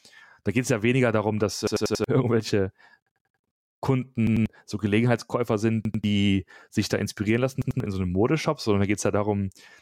da geht es ja weniger darum, dass äh, irgendwelche ähm, Kunden so Gelegenheitskäufer sind, die sich da inspirieren lassen wollen in so einem Modeshop, sondern da geht es ja darum,